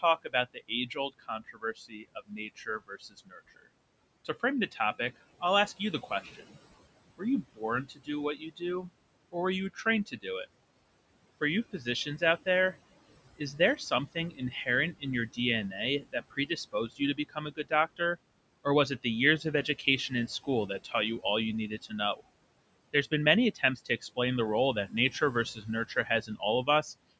talk about the age old controversy of nature versus nurture. To frame the topic, I'll ask you the question Were you born to do what you do, or were you trained to do it? For you physicians out there, is there something inherent in your DNA that predisposed you to become a good doctor? Or was it the years of education in school that taught you all you needed to know? There's been many attempts to explain the role that nature versus nurture has in all of us,